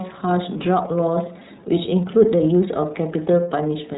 harsh drug laws which include the use of capital punishment